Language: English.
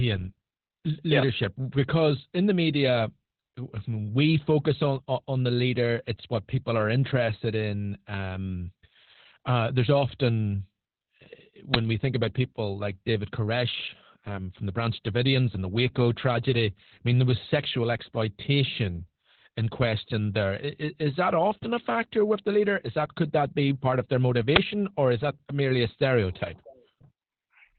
Ian. L- leadership. Yep. Because in the media we focus on on the leader. It's what people are interested in. Um, uh, there's often eh, when we think about people like David Koresh um, from the Branch Davidians and the Waco tragedy. I mean, there was sexual exploitation in question there. Is, is that often a factor with the leader? Is that could that be part of their motivation, or is that merely a stereotype?